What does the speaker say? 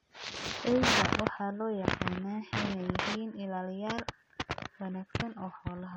Eyda waxaa loo yaqaanaa inay yihiin ilaaliyeyaal wanaagsan oo xoolaha ah.